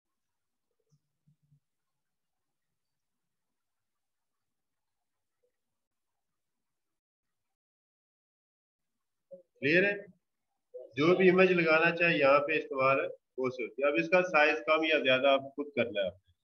clear है जो भी इमेज लगाना चाहे यहाँ पे इस्तेमाल हो सकती है अब इसका साइज कम या ज्यादा आप खुद कर ले